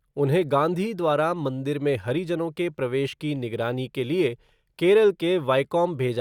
उन्हें गाँधी द्वारा मंदिर में हरिजनों के प्रवेश की निगरानी के लिए केरल के वैकोम भेजा